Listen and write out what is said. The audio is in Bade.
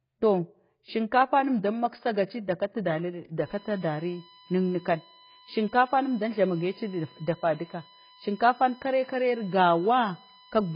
to sinkafanno əmdan maksagaci, dakati dali, dakati dari niknikan, sinkafanin əmda flama geci duk dafa-duka, sinkafan kare-kareri gawa kak